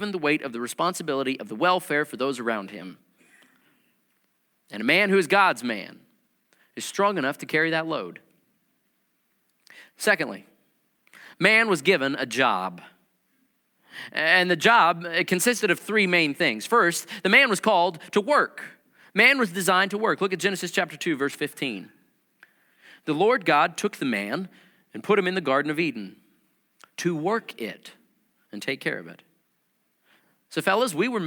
the weight of the responsibility of the welfare for those around him. And a man who is God's man is strong enough to carry that load. Secondly, man was given a job. And the job consisted of three main things. First, the man was called to work. Man was designed to work. Look at Genesis chapter 2, verse 15. The Lord God took the man and put him in the Garden of Eden to work it and take care of it. So, fellas, we were